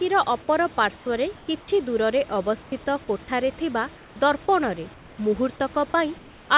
ଅପର ପାର୍ଶ୍ୱରେ କିଛି ଦୂରରେ ଅବସ୍ଥିତ କୋଠାରେ ଥିବା ଦର୍ପଣରେ ମୁହୂର୍ତ୍ତକ ପାଇଁ